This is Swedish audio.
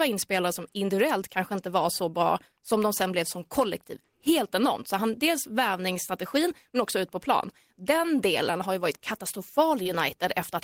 in spelare som individuellt kanske inte var så bra som de sen blev som kollektiv helt enormt. Så han, dels värvningsstrategin men också ut på plan. Den delen har ju varit katastrofal i United efter att